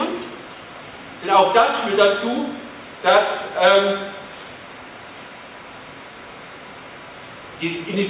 Denn auch das führt dazu, dass ähm, die